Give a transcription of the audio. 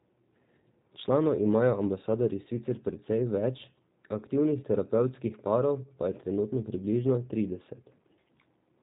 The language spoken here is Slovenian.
Članov imajo Ambasadorji sicer precej več, aktivnih terapevtskih parov pa je trenutno približno trideset.